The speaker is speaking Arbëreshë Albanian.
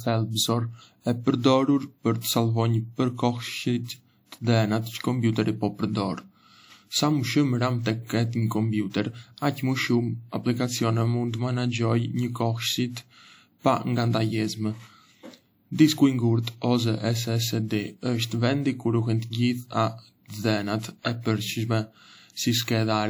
thelbësor, e përdorur për të salvonj përkohësisht të dhënat që kompjuteri po përdor. Sa më shumë RAM të ketë një kompjuter, aq më shumë aplikacione mund të menaxhojë njëkohësisht pa ngadalësime. Disku i ngurtë ose SSD është vendi ku ruhen të gjitha të dhënat e përhershme, si skedarët,